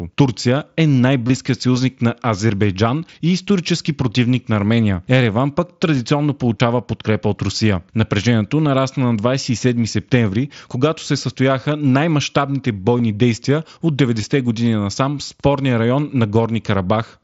Турци Турция е най-близкият съюзник на Азербайджан и исторически противник на Армения. Ереван пък традиционно получава подкрепа от Русия. Напрежението нарасна на 27 септември, когато се състояха най-мащабните бойни действия от 90-те години насам в спорния район на Горни Карабах.